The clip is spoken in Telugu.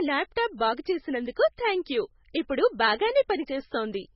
ల్యాప్టాప్ బాగుచేసినందుకు థాంక్యూ. ఇప్పుడు బాగానే పని చేస్తోంది.